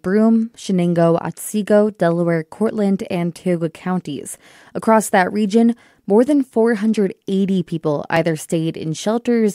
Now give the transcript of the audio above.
Broome, Chenango, Otsego, Delaware, Cortland, and Tioga counties. Across that region, more than 480 people either stayed in shelters